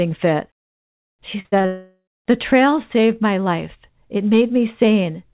fit. She says, The trail saved my life. It made me sane,